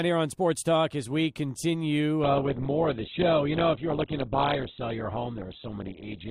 here on Sports Talk as we continue uh, with more of the show. You know, if you're looking to buy or sell your home, there are so many agents